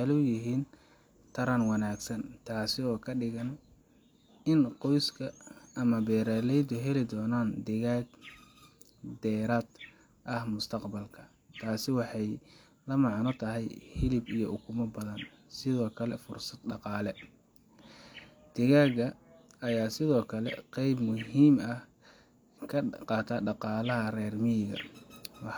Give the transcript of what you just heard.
u yahin Taran wanagsan setho kadigani in qoyska amah beraleyda helo donanan degaga beerta aah mustaqbalka taasi waxay lamacna tahay helib iyo uguma bathan sethakali fursad daqale degaga Aya sethokali qeeb muhim aah , marka rermega waxa